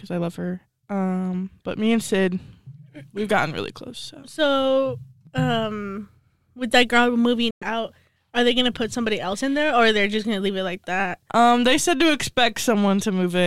I love her. Um but me and Sid we've gotten really close. So, so um with that girl moving out, are they gonna put somebody else in there, or they're just gonna leave it like that? Um, they said to expect someone to move